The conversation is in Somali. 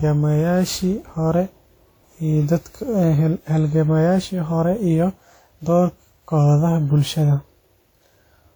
halgamayaashii hore iyo doorkooda bulshada.